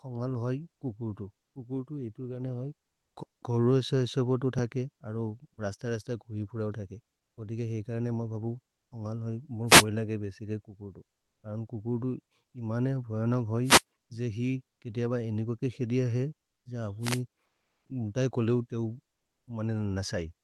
कोन्गल् है कुकुतु। कुकुतु एपेगने है गौरोश एसपोतु तके, अरो रस्त रस्त कुहिपुरओ तके। कोते के हेकने म बबु कोन्गल् है मो बोयनके बेसिगे कुकुतु। करन् कुकुतु इमने बोयनक् है, झे हि केते अब एन्नेको के हेदिय हए। झ अपुनि म्तए कोलेव् ते उ मनेन् नशए।